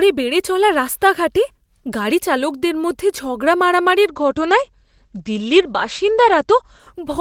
বেড়ে চলা রাস্তাঘাটে গাড়িচালকদের মধ্যে ঝগড়া মারামারির ঘটনায় দিল্লির বাসিন্দারা তো